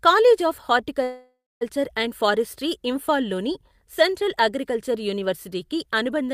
college of horticulture and forestry ఇంఫాల్లోని central agricultural యూనివర్సిటీకి అనుబంధంగా